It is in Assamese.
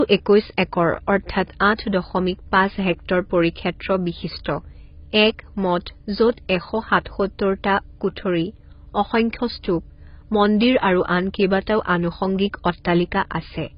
একৈছ একৰ অৰ্থাৎ আঠ দশমিক পাঁচ হেক্টৰ পৰিক্ষেত্ৰ বিশিষ্ট এক মঠ, য'ত এশ সাতসত্তৰটা কুঠৰী, অসংখ্য স্তূপ, মন্দিৰ আৰু আন কেইবাটাও আনুষঙ্গিক অট্টালিকা আছে।